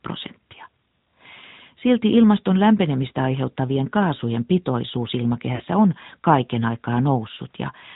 prosenttia. Silti ilmaston lämpenemistä aiheuttavien kaasujen pitoisuus ilmakehässä on kaiken aikaa noussut ja